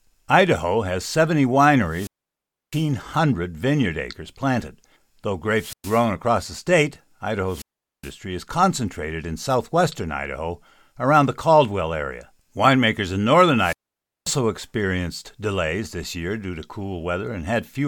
Idaho has 70 wineries 1,300 vineyard acres planted. Though grapes across the state, Idaho's industry is concentrated in southwestern Idaho around the Caldwell area. Winemakers in northern experienced delays this year due to cool weather and had fewer